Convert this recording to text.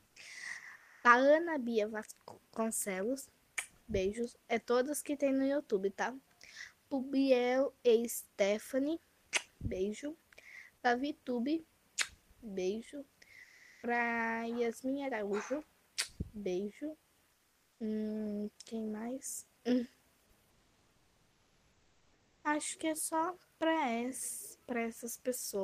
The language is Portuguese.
Para Ana Bia Vasconcelos Beijos É todas que tem no YouTube, tá? Pro Biel e Stephanie Beijo Para Vitube Beijo Pra Yasmin Araújo. Beijo. Hum, quem mais? Hum. Acho que é só pra, es, pra essas